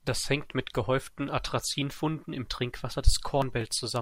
Das hängt mit gehäuften Atrazin-Funden im Trinkwasser des Corn Belt zusammen.